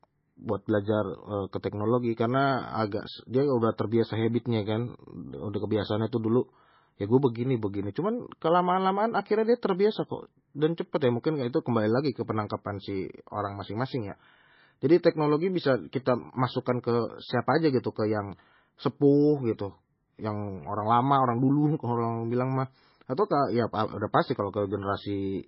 buat belajar ke teknologi karena agak dia udah terbiasa hebitnye kan udah udah kebiasaannya tuh dulu ya gua begini begini cuman kalau kelamaan kelamaan akhirnya die terbiasa kok dan cepat ya mungkin ya itu kembali lagi ke penangkapan si orang masing-masing ya jadi teknologi bisa kita masukkan ke siapa aja gitu ke yang sepuh gitu yang orang lama orang dulu orang bilang mah atau ke ya udah pasti kalau ke generasi.